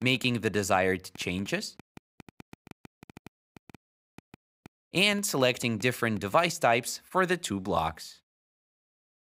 making the desired changes, and selecting different device types for the two blocks.